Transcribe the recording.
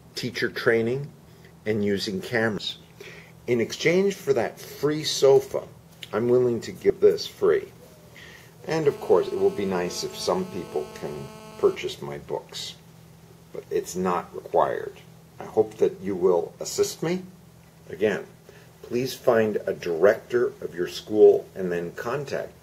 teacher training, and using cameras in exchange for that free sofa, I'm willing to give this free. And of course, it will be nice if some people can purchase my books, but it's not required. I hope that you will assist me. Again, please find a director of your school and then contact